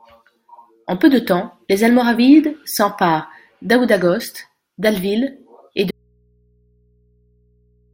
En peu de temps, les Almoravides s'emparent d'Aoudaghost, d'Awlil et de